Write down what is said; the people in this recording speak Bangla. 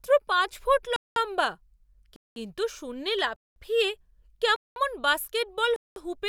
পাঁচ ফুট লম্বা, কিন্তু শূন্যে লাফিয়ে কেমন বাস্কেটবল হুপের